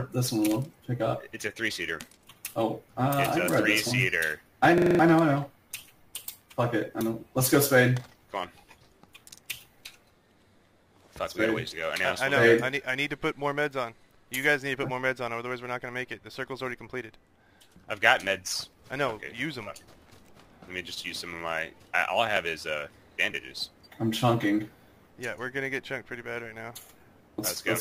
if this one will pick up. It's a three seater. Oh, uh, it's I a three seater. I I know, I know. Fuck it, I know. Let's go spade. Come on. Fuck, spade. we a ways to go. I know. I, I know. I need, I need to put more meds on. You guys need to put more meds on, otherwise we're not gonna make it. The circle's already completed. I've got meds. I know. Okay. Use them. Let me just use some of my. I, all I have is uh, bandages. I'm chunking. Yeah, we're gonna get chunked pretty bad right now. Let's, let's